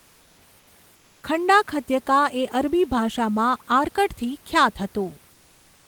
ખંડાખઘ્યકા એ અરબી ભાષામાં આર્કડથી ખ્યાત હતું.